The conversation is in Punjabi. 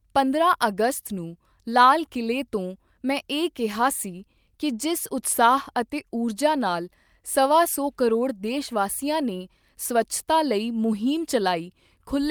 ਪੰਦਰਾਂ ਅਗਸਤ ਨੂੰ ਲਾਲ ਕਿਲੇ ਤੋਂ ਮੈਂ ਇਹ ਕਿਹਾ ਸੀ ਕਿ ਜਿਸ ਉਤਸ਼ਾਹ ਅਤੇ ਊਰਜਾ ਨਾਲ ਸਵਾ ਸੌ ਕਰੋੜ ਦੇਸ਼ਵਾਸੀਆਂ ਨੇ ਸਵੱਛਤਾ ਲਈ ਮੁਹਿੰਮ ਚਲਾਈ, ਖੁੱਲ੍ਹੇ